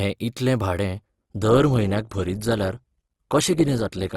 हें इतलें भाडें दर म्हयन्याक भरीत जाल्यार कशें कितें जातलें काय!